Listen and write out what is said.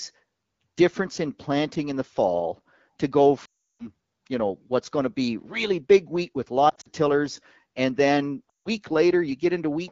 difference in planting in the fall to go from, you know, what's going to be really big wheat with lots of tillers and then week later you get into wheat